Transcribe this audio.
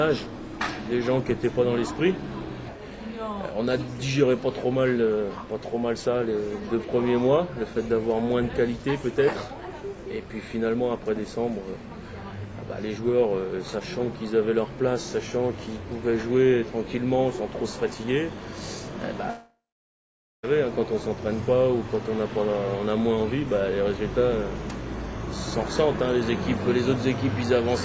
ménage des gens qui n'étaient pas dans l'esprit. On a digéré pas trop mal, euh, pas trop mal ça les deux premiers mois, le fait d'avoir moins de qualité peut-être. Et puis finalement après décembre, euh, ah bah, les joueurs, euh, sachant qu'ils avaient leur place, sachant qu'ils pouvaient jouer tranquillement sans trop se fatiguer, eh bah, savez, hein, quand on s'entraîne pas ou quand on a, pas, on a moins envie, bah, les résultats s'en ressentent. Hein. les, équipes, les autres équipes, ils avançaient,